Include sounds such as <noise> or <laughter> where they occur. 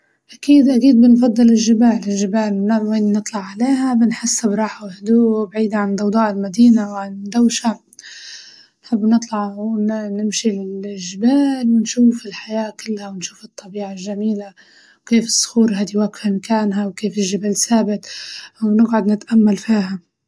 أكيد أكيد بنفضل الجبال، الجبال من نطلع عليها بنحس براحة وهدوء بعيد عن ضوضاء المدينة وعن الدوشة، بنحب نطلع <hesitation> نمشي للجبال ونشوف الحياة كلها ونشوف الطبيعة الجميلة وكيف الصخور هادي واقفة مكانها، وكيف الجبال سابت ونقعد نتأمل فيها.